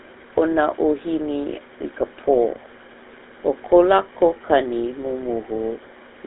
o nā ʻūhini i ka pō. ʻO ko lākou kani mumuhu